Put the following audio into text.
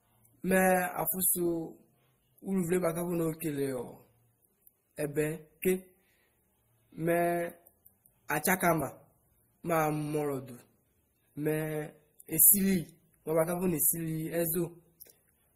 Mɛ afusu abuvle buaku afɔ nɔ keleɔ, ɛbɛke mɛ atsaka ma mɛ amɔlɔ du, mɛ esili mʋ anɛkeakɔ nesɩli ɛzo,